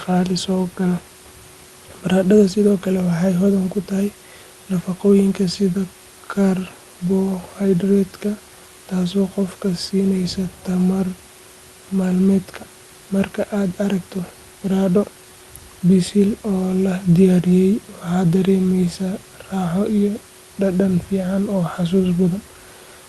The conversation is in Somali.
dhaqaale soo gala. Baradhadu sidoo kale waxay hodan ku tahay nafaqooyinka sida karbohaydraytka taasoo qofka siinaysa tamar maalmeedka. Marka aad aragto baradho bisil oo la diyaariyey waxaa dareemeysaa raaxo iyo dhadhan fiican oo xasuus mudan.